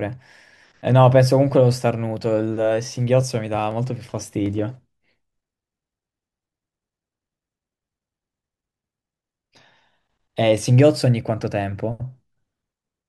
Eh, no, penso comunque lo starnuto, il, il singhiozzo mi dà molto più fastidio. Eh, il singhiozzo ogni quanto tempo?